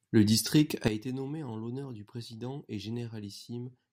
Le district a été nommé en l'honneur du président et généralissime